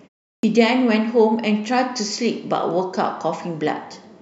he then went home and tried to sleep but woke up coughing blood